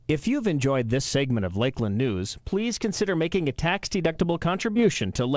If you've enjoyed this segment of Lakeland News, please consider making a tax-deductible contribution to